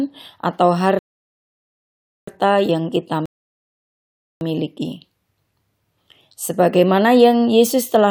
atau harta yang kita miliki. Sebagaimana yang Yesus telah